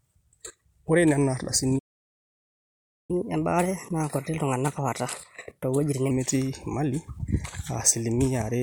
ore nena ardasini ebaare naa kuti iltung'anak ooata toowuejitin nemetii imali aa asilimia are